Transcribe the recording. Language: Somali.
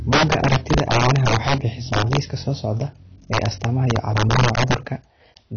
Bugga Aaragtiyaha Aadanaha waxay bixisaa liiska soo socda ee astamaha iyo calaamadaha cudurka